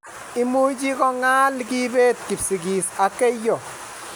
imuchi ko ngal kibet kipsigis ak keiyo